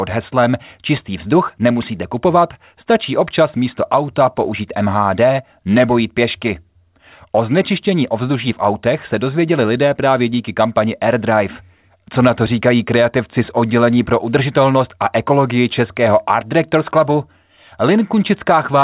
heslem Čistý vzduch nemusíte kupovat, stačí občas místo auta použít MHD nebo jít pěšky. O znečištění ovzduší v autech se dozvěděli lidé právě díky kampani AirDrive. Co na to říkají kreativci z oddělení pro udržitelnost a ekologii českého Art Directors Clubu? Lin Kunčická chválí